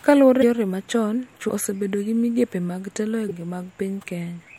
Kaluwore yore machon, chwo osebedo gi migepe mag telo e gwenge mag piny Kenya,